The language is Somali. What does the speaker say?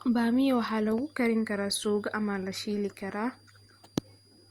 Bamia waxaa lagu karin karaa suugo ama la shiili karaa.